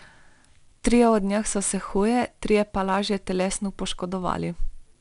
Trije od njih so se huje, trije pa lažje telesno poškodovali.